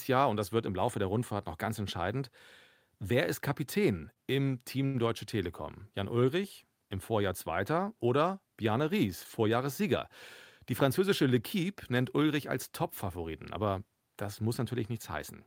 ja, und das wird im Laufe der Rundfahrt noch ganz entscheidend, wer ist Kapitän im Team Deutsche Telekom? Jan Ulrich, im Vorjahr Zweiter, oder Bjarne Ries, Vorjahressieger? Die französische L'Equipe nennt Ulrich als Top-Favoriten, aber das muss natürlich nichts heißen.